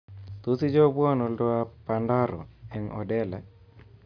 Tos ichobwon oldoab Pandaro eng Odele